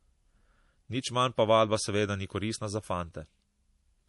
Nič manj pa vadba seveda ni koristna za fante.